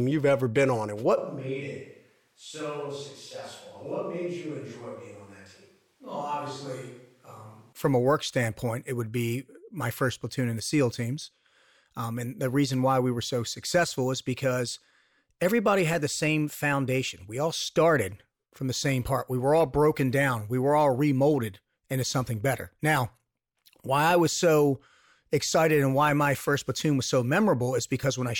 you've ever been on, and what made it so successful, and what made you enjoy being on that team? Well, obviously, um, from a work standpoint, it would be my first platoon in the SEAL teams. Um, and the reason why we were so successful was because everybody had the same foundation. We all started from the same part. We were all broken down. We were all remolded into something better. Now, why I was so excited and why my first platoon was so memorable is because when I